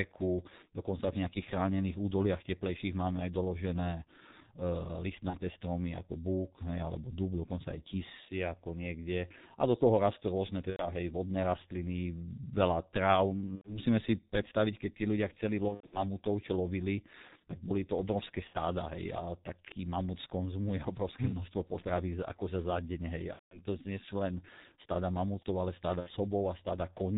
smreku, dokonca v nejakých chránených údoliach teplejších máme aj doložené Eh, listnaté stromy ako búk hej, alebo dub, dokonca aj tis ako niekde. A do toho rastú rôzne teda hej, vodné rastliny, veľa tráv. Musíme si predstaviť, keď tí ľudia chceli loviť mamutov, čo lovili, tak boli to obrovské stáda hej, a taký mamut skonzumuje obrovské hm. množstvo potravy ako za za deň. Hej. to nie sú len stáda mamutov, ale stáda sobov a stáda koní,